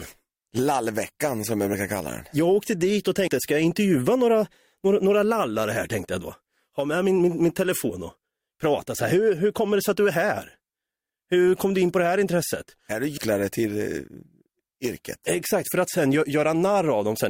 Lallveckan som jag brukar kalla den. Jag åkte dit och tänkte, ska jag intervjua några, några, några lallare här? tänkte jag då. Ha med min, min, min telefon och prata så här. Hur, hur kommer det sig att du är här? Hur kom du in på det här intresset? Är du gycklare till eh, yrket? Exakt, för att sen gö göra narr av dem sen